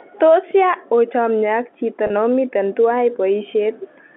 Tos ya ochomie ak chito nomiten tuwan boishet?